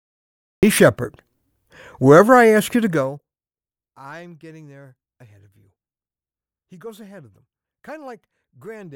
me shepherd. Wherever I ask you to go, I'm getting there ahead of you. He goes ahead of them. Kind of like granddad